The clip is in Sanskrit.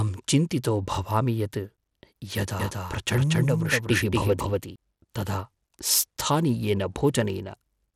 चिन्तितो भवामि यत् यदा प्रचण्डवृष्टिः भवति तदा स्थानीयेन भोजनेन,